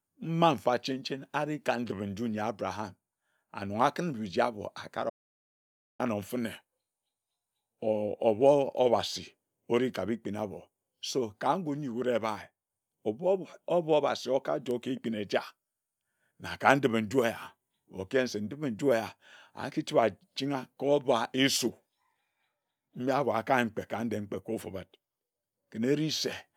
mma mfa chin chin areh ka ndipi nju Abraham anor akun biji abor akare nanor fene or obor obasi okajoer ka ekpin eja na ka ngun nyi wud ebai ebu obor obasi oka joer ka ekpin eja na ka ndipi nju eya okiyin se ndipi nju eya a kituira achingha kor obor esu nne abor akayin kpe ka ndem kpe ko ofubid erise